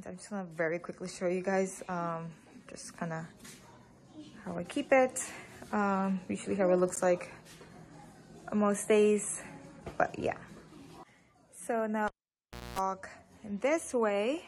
i'm just gonna very quickly show you guys um, just kind of how i keep it um, usually how it looks like most days but yeah so now walk this way